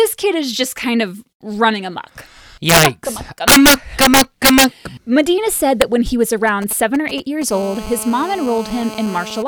this kid is just kind of running amok. Yikes. Amaka, amaka, amaka. Medina said that when he was around seven or eight years old, his mom enrolled him in martial